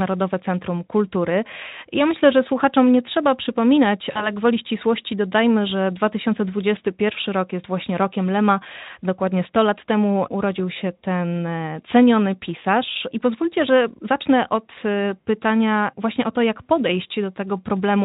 Narodowe Centrum Kultury. Ja myślę, że słuchaczom nie trzeba przypominać, gwoli ścisłości dodajmy, że 2021 rok jest właśnie rokiem Lema. Dokładnie 100 lat temu urodził się ten e, ceniony pisarz. I pozwólcie, że zacznę od e, pytania właśnie o to, jak podejść podejść do tego problemu